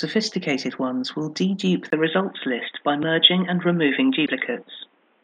sophisticated ones will de-dupe the results list by merging and removing duplicates.